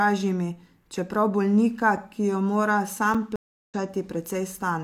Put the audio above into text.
najdražjimi, čeprav bolnika, ki jo mora sam plačati, precej stane.